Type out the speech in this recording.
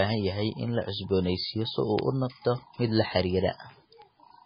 baahan yahay in la cusboonaysiiyo si uu u noqdo mid la xidhiidha.